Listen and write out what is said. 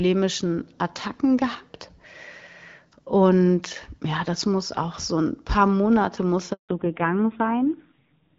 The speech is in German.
bulimischen Attacken gehabt. Und ja, das muss auch so ein paar Monate muss so gegangen sein.